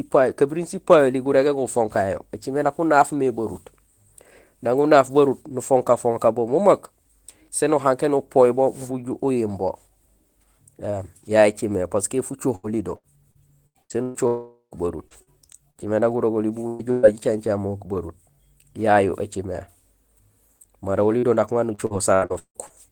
kabiring sipayoli gurégé gufonkahé yo écimé nak unaaf mé barut. Nang unaaf barut, nufonka fonka bo memeek, siin uhankéén nupoy bo imbi uju uyiim bo éém, yayé écimé parce que fucoholi do, sén ucoho berut écimé na gurogoli bugul éjoolee jicajaméén memeek berut, yayu écimé mara oli do nak uŋa nuoho sara nufuk